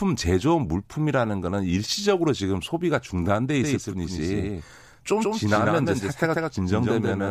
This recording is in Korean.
제조업 물품이라는 거는 일시적으로 지금 소비가 중단돼 있을 뿐이지 좀 지나면 이제 사태가 진정되면은